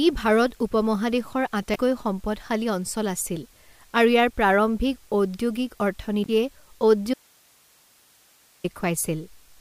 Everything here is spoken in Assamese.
ই ভাৰত উপমহাদেশৰ আটাইতকৈ সম্পদশালী অঞ্চল আছিল আৰু ইয়াৰ প্ৰাৰম্ভিক ঔদ্যোগিক অৰ্থনীতিয়ে ঔদ্যোগিক দেখুৱাইছিল।